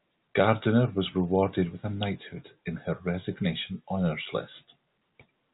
Gardiner was rewarded with a knighthood in her resignation honours list.